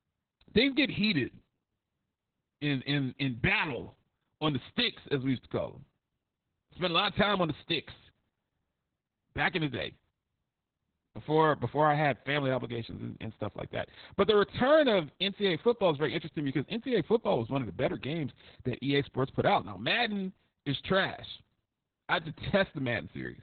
Things get heated in in in battle on the sticks, as we used to call them. Spent a lot of time on the sticks back in the day before before I had family obligations and, and, stuff like that. But the return of NCAA football is very interesting because NCAA football was one of the better games that EA Sports put out. Now Madden is trash. I detest the Madden series.